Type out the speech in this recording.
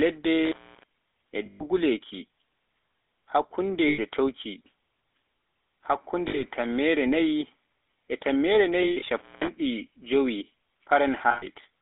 leɗɗe e nguleeki hakkundeejo-toowki. Farenheit tammere nayi yari tammere nayi e sappo jewee